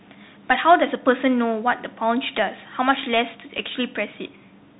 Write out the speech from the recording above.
but how does a person know what the plunger does how much less to actually press it